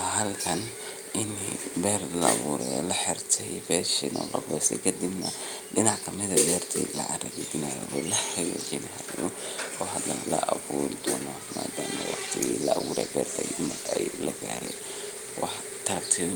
halkan in beer laaburayo laxirtey besha malagoste kadib neh dinac kamid eh beerti lacara gadhinaayo oo la xagaajinayo oo hadane laabur doono madama marki laaburey berta lagaarey waxa tractor